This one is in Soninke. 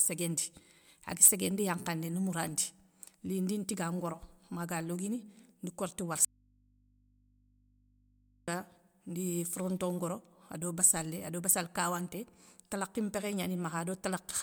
séguéndi, aga ségué ndi yankhandi, ndi mourandi, li ndi tiga ngoro maga loguini, ndi kori ti warssa, dougouta, ndi foronto ngoro ado bassalé, ado bassalé kawanté, talakhi mpékhé gnani makha ado talakhe